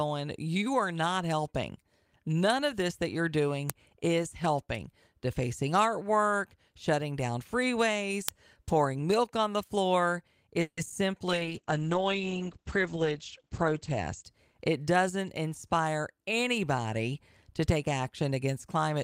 going, You are not helping. None of this that you're doing is helping. Defacing artwork, shutting down freeways, pouring milk on the floor is simply annoying, privileged protest. It doesn't inspire anybody to take action against climate